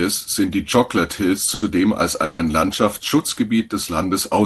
sind die Chocolate Hills zudem als ein Landschaftsschutzgebiet des Landes